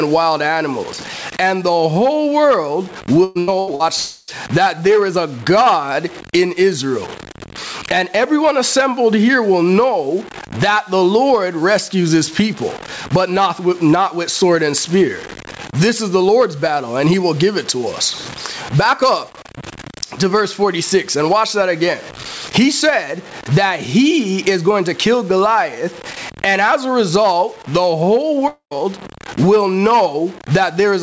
and wild animals. And the whole world will know, watch that there is a God in Israel. And everyone assembled here will know that the Lord rescues his people, but not with, not with sword and spear. This is the Lord's battle, and he will give it to us. Back up to verse 46 and watch that again. He said that he is going to kill Goliath, and as a result, the whole world will know that there is